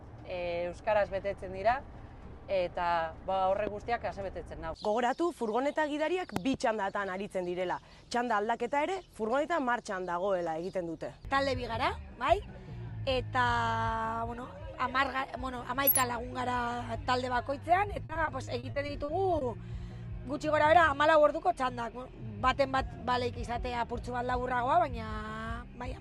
eh, Euskaraz betetzen dira, eta ba, horre guztiak ase betetzen nau. Gogoratu, furgoneta gidariak bi txandatan aritzen direla. Txanda aldaketa ere, furgoneta martxan dagoela egiten dute. Talde bi gara, bai? Eta, bueno, amarga, bueno, amaika lagun gara talde bakoitzean, eta pues, egiten ditugu gutxi gora bera amala borduko txandak baten bat baleik izatea apurtzu bat laburragoa, baina bai,